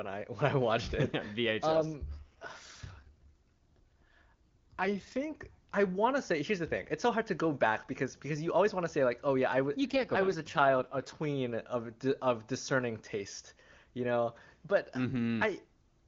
I when I watched it. VHS. Um, I think I want to say here's the thing. It's so hard to go back because because you always want to say like, oh yeah, I was you can't go I back. was a child, a tween of of discerning taste, you know. But mm-hmm. I